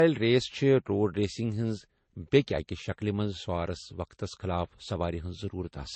trial race چھےٚ road racing ہٕنٛز بیٛکہِ اکہِ شکلہِ منٛز سوارَس وقتَس خِلاف سوارِ ہٕنٛز ضروٗرت